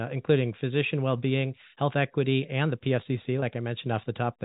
uh, including physician well being, health equity, and the PFCC, like I mentioned off the top